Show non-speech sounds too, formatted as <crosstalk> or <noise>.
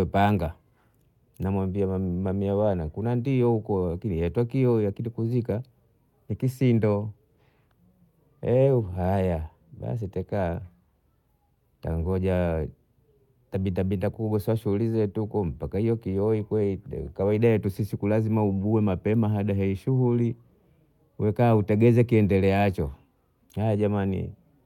kuepanga na mwambia mamie bwana kuna ndio huko ikitokeo nikutakia kuzika ni kisindo <hesitation> haya basi takaa tangoja tabita bita kugo shughuli zetu mpaka hiyo kioi hiyo kawaida zetu sisi huku lazima mpaka uugue mapema hada ishughuli we kama hutegeze kiendeleacho haya jamani